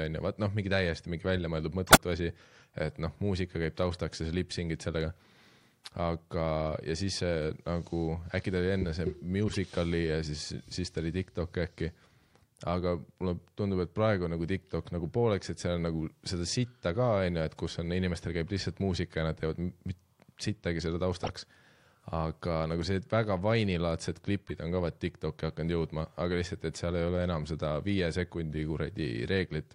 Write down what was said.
on ju, vaat noh, mingi täiesti mingi välja mõeldud mõttetu asi. et noh, muusika käib taustaks ja sa lipsingid sellega. aga, ja siis see nagu äkki ta oli enne see musical'i ja siis, siis ta oli TikTok äkki. aga mulle tundub, et praegu nagu TikTok nagu pooleks, et seal on nagu seda sitta ka on ju, et kus on inimestel käib lihtsalt muusika ja nad teevad sittagi selle taustaks aga nagu sellised väga vainilaadsed klipid on ka vaat TikTok'i hakanud jõudma, aga lihtsalt, et seal ei ole enam seda viie sekundi kuradi reeglit.